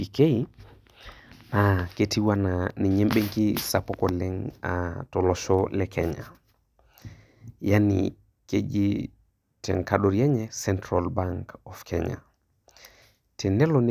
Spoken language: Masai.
naa ketiiu anaa ninye embenki sapuk oleng' tolosho le Kenya, Yani keji tenkadori enye central bank of Kenya. Telnelo